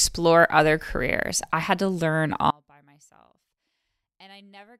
explore other careers. I had to learn all